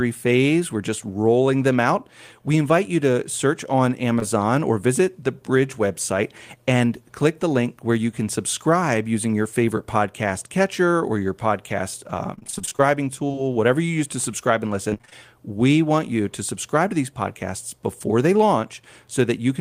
phase, we're just rolling them out. We invite you to search on Amazon or visit the Bridge website and click the link where you can subscribe using your favorite podcast catcher or your podcast um, subscribing tool, whatever you use to subscribe and listen. We want you to subscribe to these podcasts before they launch so that you can